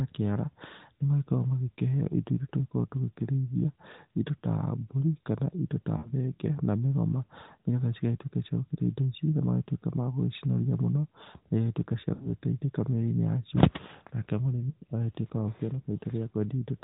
kĩara, nĩ magĩkoragwo magĩkĩheo indo iria tũgĩkoragwo tukĩrĩithia indo ta mbũri kana indo ta thenge na migoma nĩgetha cigagĩtuĩka cia kũrĩa indo ici na magagĩtuĩka magũcinoria muno na cigagĩtũika cia gũgĩteithika mĩrĩ-inĩ yacio nake mũrĩmi agagĩtuĩka wa kuona baita rĩrĩa akũendia indo